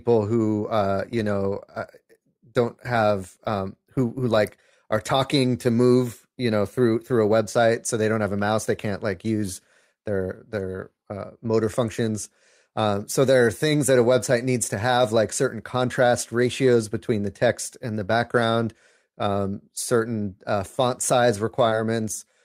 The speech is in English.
people who uh, you know uh, don't have um, who who like are talking to move you know through through a website, so they don't have a mouse, they can't like use their their uh, motor functions. Um, so there are things that a website needs to have, like certain contrast ratios between the text and the background um, certain uh, font size requirements,